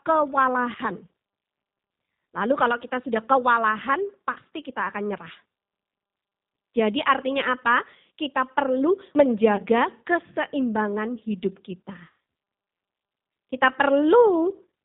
kewalahan. Lalu kalau kita sudah kewalahan, pasti kita akan nyerah. Jadi artinya apa? Kita perlu menjaga keseimbangan hidup kita. Kita perlu